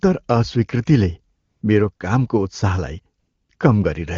अस्वीकृतिले मेरो कामको उत्साहलाई कम गरिरहेको